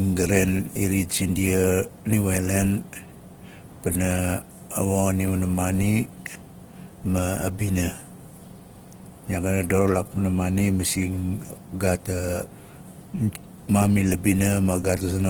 ga ren iriyat sindia niu aailan pana a woin iwana a maani ma a bina. Iyaak gana dador laak wana maani masing gaat a maan ila bina ma gaat azanon